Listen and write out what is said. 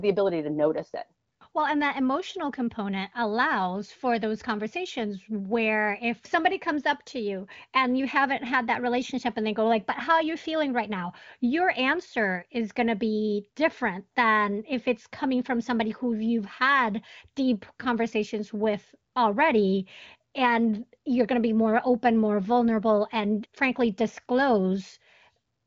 the ability to notice it. Well, and that emotional component allows for those conversations where if somebody comes up to you and you haven't had that relationship and they go like, "But how are you feeling right now?" Your answer is going to be different than if it's coming from somebody who you've had deep conversations with already and you're going to be more open, more vulnerable and frankly disclose